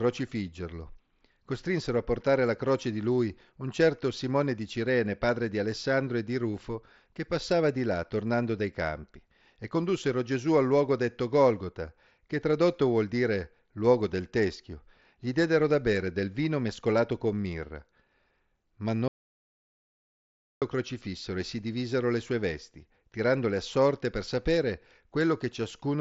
crocifiggerlo. Costrinsero a portare la croce di lui un certo Simone di Cirene, padre di Alessandro e di Rufo, che passava di là tornando dai campi, e condussero Gesù al luogo detto Golgota, che tradotto vuol dire luogo del teschio, gli diedero da bere del vino mescolato con mirra, ma non lo crocifissero e si divisero le sue vesti, tirandole a sorte per sapere quello che ciascuno